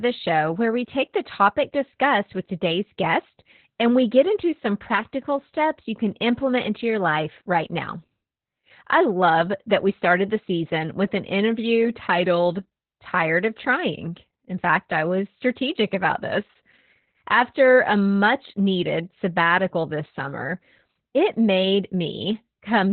the show where we take the topic discussed with today's guest and we get into some practical steps you can implement into your life right now. I love that we started the season with an interview titled Tired of Trying. In fact, I was strategic about this. After a much needed sabbatical this summer, it made me come